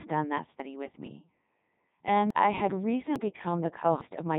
done that study with me. And I had recently become the co host of my